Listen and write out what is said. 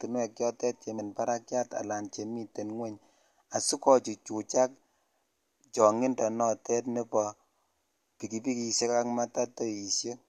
oratinwek chotet chmiten barakiat alaan chemiten ngweny asikochuchuchak chong'indo notet nebo pikipikisiek ak matatoisiek.